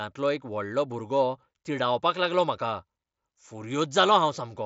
एक व्हडलो भुरगो तिडावपाक लागलो म्हाका, फुर्योज जालों हांव सामकों.